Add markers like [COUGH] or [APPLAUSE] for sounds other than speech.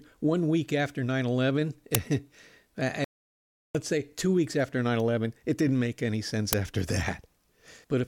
one week after 9 11. [LAUGHS] Uh, uh, let's say two weeks after 9 11, it didn't make any sense after that. But if